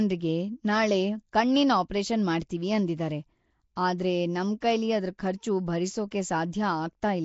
ನಾಳೆ ಕಣ್ಣಿನ್ ಆಪರೇಷನ್ ಮಾಡ್ತೀವಿ ಅಂದಿದಾರೆ, ಆದ್ರೆ ನಮ್ಕೈಲಿ ಅದ್ರ್‌ ಖರ್ಚು ಭರಿಸೋಕೆ ಸಾಧ್ಯ ಆಗ್ತಾ ಇಲ್ಲ.